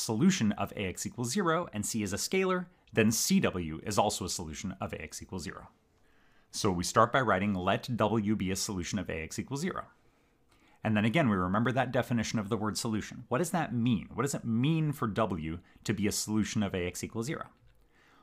solution of ax equals 0 and c is a scalar, then cw is also a solution of ax equals 0. So we start by writing let w be a solution of ax equals 0. And then again, we remember that definition of the word solution. What does that mean? What does it mean for w to be a solution of ax equals 0?